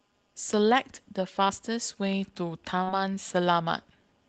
Select The fastest Way to Taman Selamat